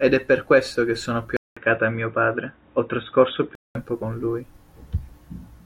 Ed è per questo che sono più attaccata a mio padre, ho trascorso più tempo con lui.